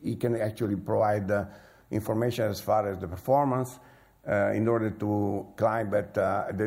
can actually provide information as far as the performance uh, in order to climb at uh, the